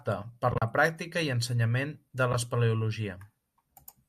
apte per a la pràctica i ensenyament de l'espeleologia.